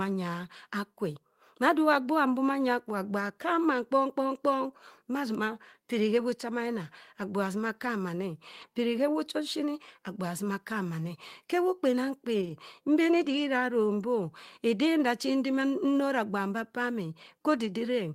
manya akwu e. Madi agbuha mbo manya akwu, agbugha akan mann kpong, kpong kpong ma se ma piri khewu chamayina agbuha azim akan mann e. piri khewu cha oshini, agbuha azima akan mann e. khewu kpenamkpen, mbeni dira arong bi oh eden dachi nzima nnorr agbuha mba pameh khodidireh